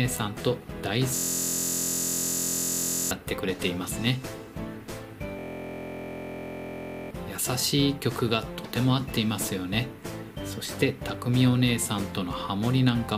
さんと大輔ってくれていますね優しい曲がとても合っていますよねそして匠お姉さんとのハモリなんか